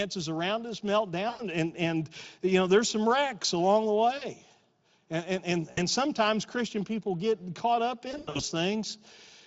around us melt down, and, and you know, there's some wrecks along the way. And, and, and sometimes Christian people get caught up in those things,